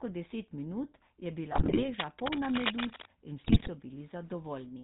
kot deset minut je bila mreža polna meduz in vsi so bili zadovoljni.